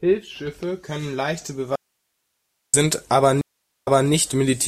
Hilfsschiffe können leichte Bewaffnung sind aber nicht militärisch